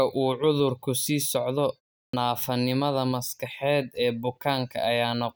uu cudurku sii socdo, naafanimada maskaxeed ee bukaanka ayaa